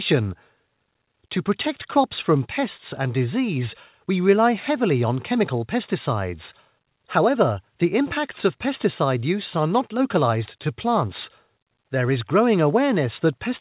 To protect crops from pests and disease, we rely heavily on chemical pesticides. However, the impacts of pesticide use are not localized to plants. There is growing awareness that